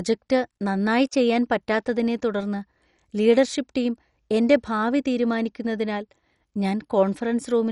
project നന്നായി ചെയ്യാൻ പറ്റാത്തതിനെത്തുടർന്ന് ലീഡർഷിപ് ടീം എന്‍റെ ഭാവി തീരുമാനിക്കുന്നതിനാൽ ഞാന്‍ കോൺഫറൻസ് റൂമിന്